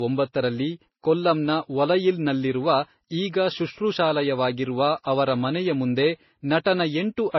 ಒಂಬತ್ತರಲ್ಲಿ, ಕೊಲ್ಲಂನ ಒಲಯಿಲ್ನಲ್ಲಿರುವ, ಈಗ ಶುಶ್ರೂಷಾಲಯವಾಗಿರುವ ಅವರ ಮನೆಯ ಮುಂದೆ ನಟನ ಎಂಟು